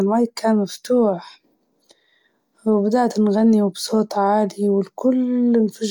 فجأة طلعت لي